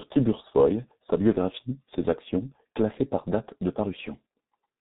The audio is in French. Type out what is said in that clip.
Tiburce Foy, sa biographie, ses actions, classées par date de parution.